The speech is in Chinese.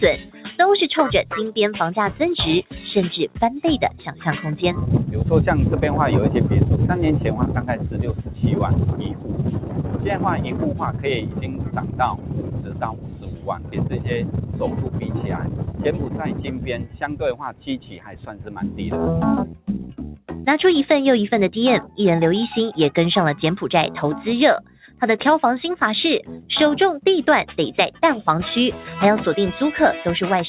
都是冲着金边房价增值甚至翻倍的想象空间。比如说，像这边话有一些别墅，三年前话大概是六十七万一户，现在话一户话可以已经涨到五十到五十五万。跟这些首都比起来，柬埔寨金边相对的话，期起还算是蛮低的。拿出一份又一份的 DM，艺人刘一星也跟上了柬埔寨投资热。他的挑房新法是：首重地段得在蛋黄区，还要锁定租客都是外